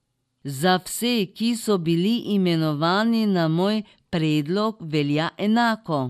Za vse, ki so bili imenovani na moj predlog, velja enako.